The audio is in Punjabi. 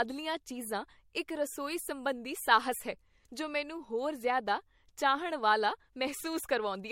ਸੁਆਦਲੀਆਂ ਚੀਜ਼ਾਂ ਇੱਕ ਰਸੋਈ ਸੰਬੰਧੀ ਸਾਹਸ ਹੈ ਜੋ ਮੈਨੂੰ ਹੋਰ ਜ਼ਿਆਦਾ ਚਾਹੁਣ ਵਾਲਾ ਮਹਿਸੂਸ ਕਰਵਾਉਂਦੀਆਂ